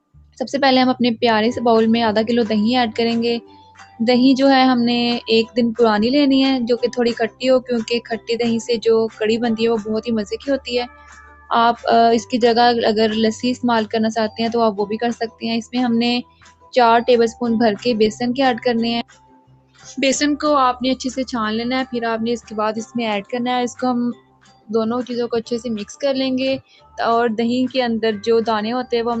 सबसे पहले हम अपने प्यारे से बाउल में आधा किलो दही ऐड करेंगे दही जो है हमने एक दिन पुरानी लेनी है जो कि थोड़ी खट्टी हो क्योंकि खट्टी दही से जो कड़ी बनती है वो बहुत ही मज़े की होती है आप इसकी जगह अगर लस्सी इस्तेमाल करना चाहते हैं तो आप वो भी कर सकते हैं इसमें हमने चार टेबलस्पून भर के बेसन के ऐड करने हैं बेसन को आपने अच्छे से छान लेना है फिर आपने इसके बाद इसमें ऐड करना है इसको हम दोनों चीज़ों को अच्छे से मिक्स कर लेंगे और दही के अंदर जो दाने होते हैं वो हमने